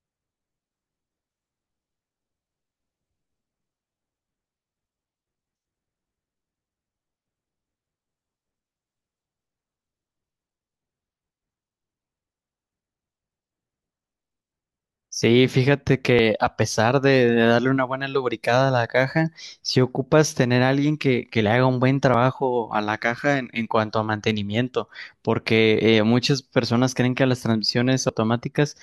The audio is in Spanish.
Sí, fíjate que a pesar de, de darle una buena lubricada a la caja, si ocupas tener a alguien que, que le haga un buen trabajo a la caja en, en cuanto a mantenimiento, porque eh, muchas personas creen que a las transmisiones automáticas,